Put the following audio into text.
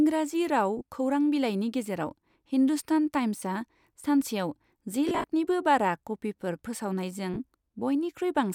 इंराजि राव खौरां बिलाइफोरनि गेजेराव, हिन्दुस्तान टाइम्सआ, सानसेयाव जि लाखनिबो बारा कपिफोर फोसावनायजों बयनिख्रुइ